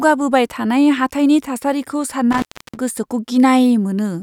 जौगाबोबाय थानाय हाथाइनि थासारिखौ साननानै गोसोखौ गिनाय मोनो।